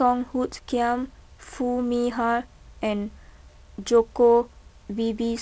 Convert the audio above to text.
Song Hoot Kiam Foo Mee Har and Djoko